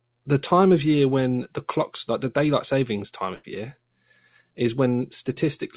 the time of year when the clocks, like the daylight savings time of year, is when statistically